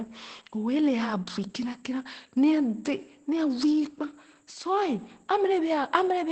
o wɛɛ le aa bui kina kina nee a dē nee a wii kpan su iye a mɛ bee a mɛ bee